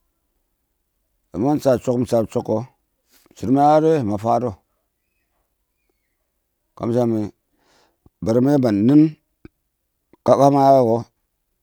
kə mɪ sha shɔk mɪ sha shɔk kɔ shidɔ ma ya wɛ nama fan wɛ dɔ kamɪ shami bare yambaa nen kaka ma wɛ kɔ